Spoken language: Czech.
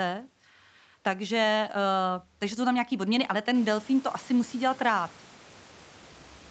Takže, uh, takže jsou tam nějaký odměny, ale ten delfín to asi musí dělat rád